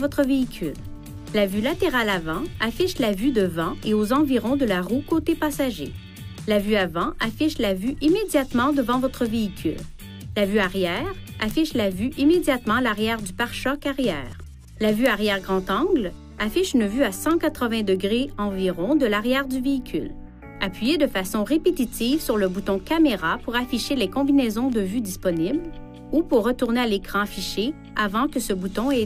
votre véhicule. La vue latérale avant affiche la vue devant et aux environs de la roue côté passager. La vue avant affiche la vue immédiatement devant votre véhicule. La vue arrière affiche la vue immédiatement à l'arrière du pare-choc arrière. La vue arrière grand angle affiche une vue à 180 degrés environ de l'arrière du véhicule. Appuyez de façon répétitive sur le bouton Caméra pour afficher les combinaisons de vues disponibles ou pour retourner à l'écran affiché avant que ce bouton ait